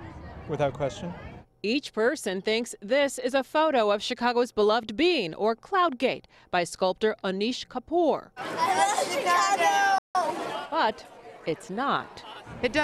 Without question. Each person thinks this is a photo of Chicago's beloved bean, or Cloud Gate, by sculptor Anish Kapoor. I love Chicago! But it's not. It